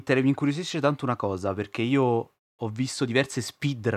inter- mi incuriosisce tanto una cosa, perché io ho visto diverse speedrun